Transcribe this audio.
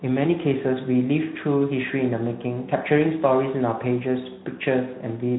in many cases we live through history in the making capturing stories in our pages pictures and